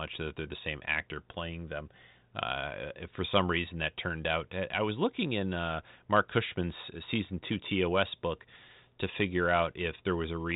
much that they're the same actor playing them. Uh, for some reason, that turned out. I was looking in uh, Marc Cushman's season two TOS book to figure out if there was a